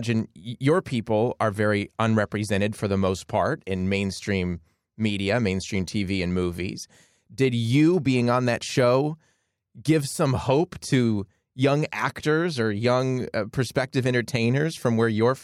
imagine your people are very unrepresented for the most part in mainstream media, mainstream TV and movies. Did you being on that show give some hope to young actors or young uh, prospective entertainers from where you're